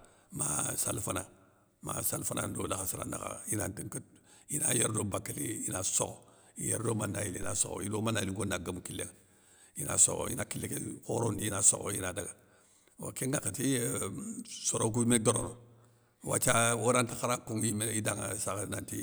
ma sali fana ma sali fana ndo lakhassara nakha inan kate ina yér do bakéli ina sokho, yér do manayéli ina sokho, ido manayélinko na gomou kilénŋa, ina sokho ina kilé ké khorondi ina sokho, ina daga. Yo kén ŋakhati euuh soro kouy mé dorono, wathia orante khara konŋi yimé idanŋa sakhe nanti